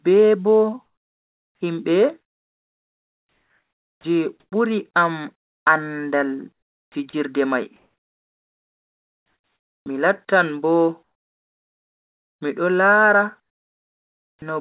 be Bo himbe je buri am andal fijirde mai. mi lattan Bo mido lara no